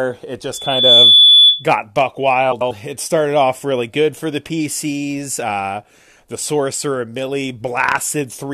it just kind of got buck wild. It started off really good for the PCs. Uh, the sorcerer Millie blasted three